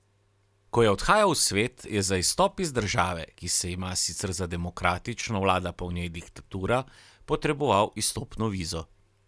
Ko je odhajal v svet, je za izstop iz države, ki se ima sicer za demokratično, vlada pa v njej diktatura, potreboval izstopno vizo.